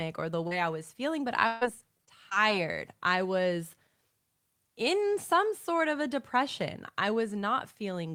or the way I was feeling, but I was tired. I was in some sort of a depression. I was not feeling